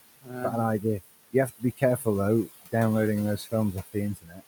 Um, Bad idea. You have to be careful though, downloading those films off the internet.